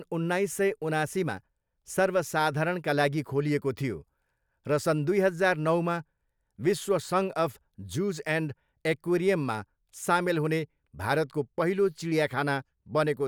उन्नाइस सय उनासीमा सर्वसाधारणका लागि खोलिएको थियो र सन् दुई हजार नौमा विश्व सङ्घ अफ जुज एन्ड एक्वेरियममा सामेल हुने भारतको पहिलो चिडियाखाना बनेको